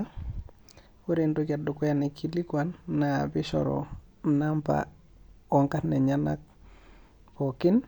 ore entoki edukuya naikilikuan naa peishoru inamba oonkarn enyenak pooki,